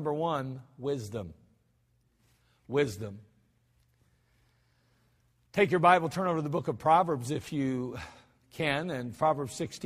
one, wisdom. Wisdom. Take your Bible, turn over to the book of Proverbs if you can, and Proverbs 16